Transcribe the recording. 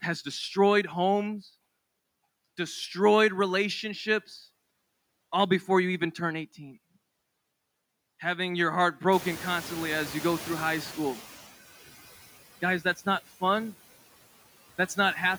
has destroyed homes, destroyed relationships, all before you even turn 18. Having your heart broken constantly as you go through high school. Guys, that's not fun. That's not happy.